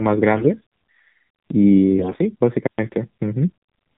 más grandes y así, básicamente. Ujú.